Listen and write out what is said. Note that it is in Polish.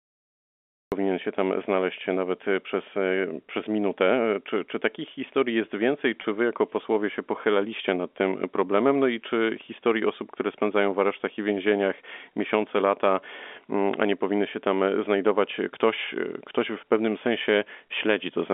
powinien się tam znaleźć nawet przez, przez minutę. Czy, czy takich historii jest więcej? Czy wy jako posłowie się pochylaliście nad tym problemem? No i czy historii osób, które spędzają w aresztach i więzieniach miesiące, lata, mm, a nie powinny się tam znajdować, ktoś ktoś, y, ktoś w pewnym sensie śledzi, to